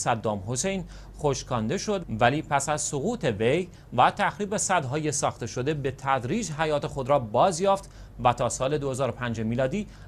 صدام حسین خشکانده شد ولی پس از سقوط وی و تخریب صدهای ساخته شده به تدریج حیات خود را باز یافت و تا سال 2005 میلادی